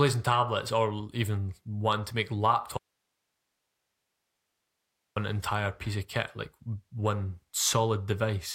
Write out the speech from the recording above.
replacing tablets or even wanting to make laptops one entire piece of kit, like one solid device.